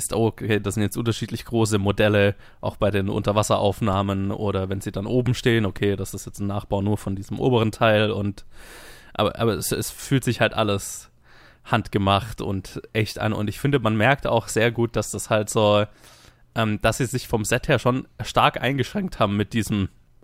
oh, okay, das sind jetzt unterschiedlich große Modelle, auch bei den Unterwasseraufnahmen oder wenn sie dann oben stehen, okay, das ist jetzt ein Nachbau nur von diesem oberen Teil und aber, aber es, es fühlt sich halt alles handgemacht und echt an und ich finde, man merkt auch sehr gut, dass das halt so, ähm, dass sie sich vom Set her schon stark eingeschränkt haben mit diesem